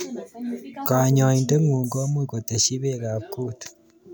Kanyoindet ngung komuch koteschi beekab kut